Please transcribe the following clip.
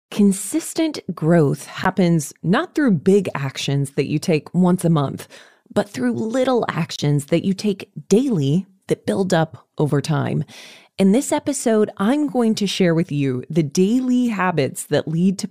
Consistent growth happens not through big actions that you take once a month, but through little actions that you take daily that build up over time. In this episode, I'm going to share with you the daily habits that lead to